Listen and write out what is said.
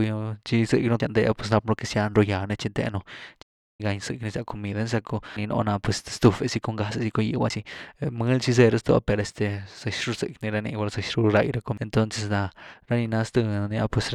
tchi gyzëcknu xan deeh pues nápnu que zyan ru gýag ni tchteenu gan gyzëcky ni xan comid, einty val zacku ni nú naa’ah pues th estuf’e si cun gas gycugyw dóh’gysi mëly zy zeerh zhto per este zëzy ru rzëquy ni rani, gulá zëzy ru rai ra comid entons ná ra nii na zth’ah nii ah pues